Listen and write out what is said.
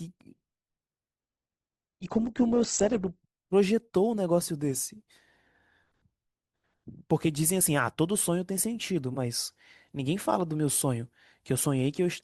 E como que o meu cérebro projetou um negócio desse? Porque dizem assim, ah, todo sonho tem sentido, mas ninguém fala do meu sonho. Que eu sonhei que eu